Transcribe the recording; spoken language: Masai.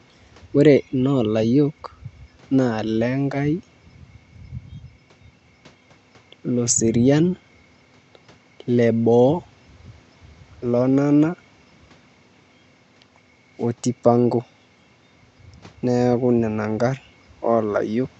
ore inoolayiok naa Lenkai, Loserian, Leboo, Lonana oo Tipanko neeku nena nkarn oolayiok